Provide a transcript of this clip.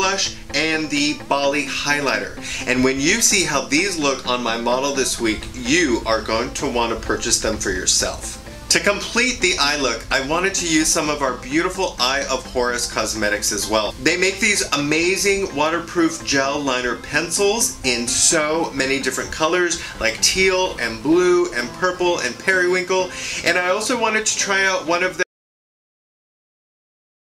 blush and the Bali highlighter. And when you see how these look on my model this week, you are going to want to purchase them for yourself. To complete the eye look, I wanted to use some of our beautiful Eye of Horus cosmetics as well. They make these amazing waterproof gel liner pencils in so many different colors like teal and blue and purple and periwinkle. And I also wanted to try out one of